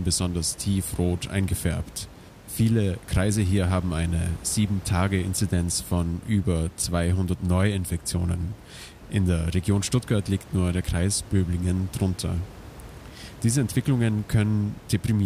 besonders tiefrot eingefärbt. Viele Kreise hier haben eine 7-Tage-Inzidenz von über 200 Neuinfektionen. In der Region Stuttgart liegt nur der Kreis Böblingen drunter. Diese Entwicklungen können deprimierend